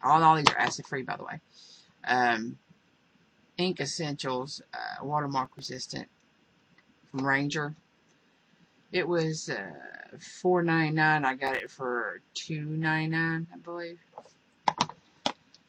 all, all these are acid free, by the way. Um, Ink Essentials, uh, watermark resistant from Ranger. It was uh, $4.99. I got it for $2.99, I believe.